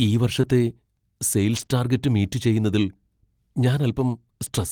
ഈ വർഷത്തെ sales target meet ചെയ്യുന്നതിൽ ഞാൻ അൽപ്പം സ്ട്രസിൽ